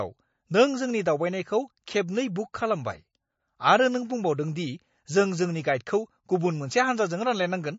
नों जोंनि दावबायनायखौ खेबनै बुक खालामबाय आरो नों बुंबावदों दि जों जोंनि गाइडखौ गुबुन मोनसे हानजाजों रानलायनांगोन।